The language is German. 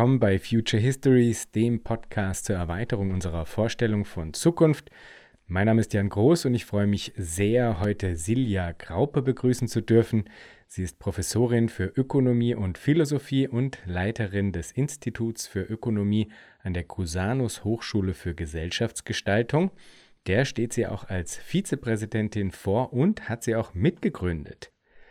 willkommen bei Future Histories, dem Podcast zur Erweiterung unserer Vorstellung von Zukunft. Mein Name ist Jan Groß und ich freue mich sehr, heute Silja Graupe begrüßen zu dürfen. Sie ist Professorin für Ökonomie und Philosophie und Leiterin des Instituts für Ökonomie an der Cusanus Hochschule für Gesellschaftsgestaltung. Der steht sie auch als Vizepräsidentin vor und hat sie auch mitgegründet.